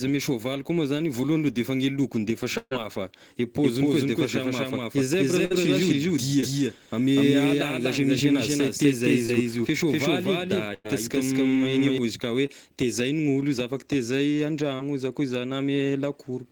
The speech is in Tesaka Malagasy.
izy ame soavaly koa moa zagny, voalohany aloha de efa gne lokogny de efa samy hafa, e pôzigny koa izy de efa samy hafa, e zebra zashy izy dia, ame ala agny zashy ny misy agnazy sy hay tezay izy io, fa e soavaly da hitansika egny avao izy ka hoe tezaign'olo izy, afaky tezay an-dragno izy, akoa zay na ame lakoro.